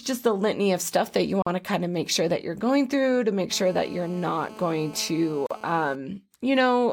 just a litany of stuff that you want to kind of make sure that you're going through to make sure that you're not going to, um, you know,